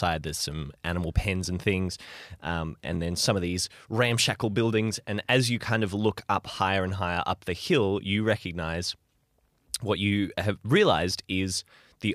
side. There's some animal pens and things, um, and then some of these ramshackle buildings. And as you kind of look up higher and higher up the hill, you recognize what you have realized is the